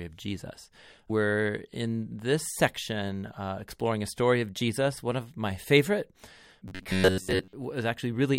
of Jesus. We're in this section uh, exploring a story of Jesus, one of my favorite, because it was actually really